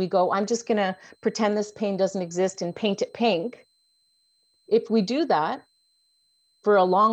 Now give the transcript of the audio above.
we go, I'm just gonna pretend this pain doesn't exist and paint it pink. If we do that for a long,